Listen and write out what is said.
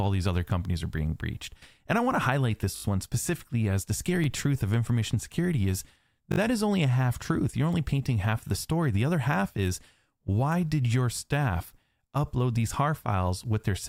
all these other companies are being breached. And I want to highlight this one specifically as the scary truth of information security is that is only a half truth. You're only painting half the story. The other half is why did your staff upload these HAR files with their